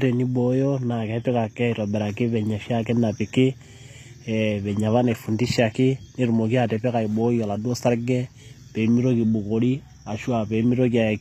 tenibooyo naa, kepik ake aitobiraki fenye oshiake napiki, fenye apa naifundishiaki, petumoki aibooi oladuo sarge pemitoki aibukori, ashua petumoki ayaki